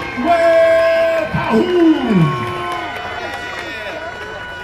Shockwave Calhoun.